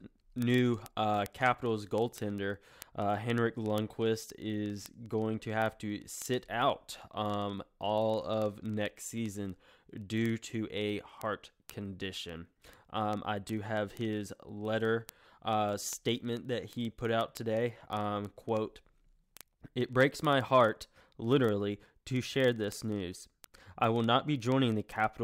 new uh, Capitals goaltender uh, Henrik Lundqvist is going to have to sit out um, all of next season due to a heart condition. Um, I do have his letter uh, statement that he put out today. Um, quote, It breaks my heart, literally, to share this news. I will not be joining the Capitals